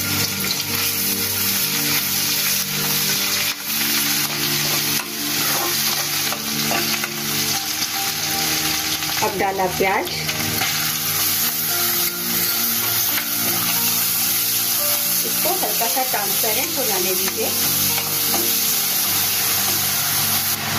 अब डाला प्याज इसको हल्का सा ट्रांसपेरेंट हो जाने दीजिए